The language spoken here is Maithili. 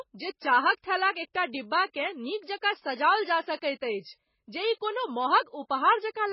जे चाहक थैलाक एकटा डिब्बाकेँ नीक जकाँ सजाओल जा सकैत अछि जे ई कोनो मँहग उपहार जकाँ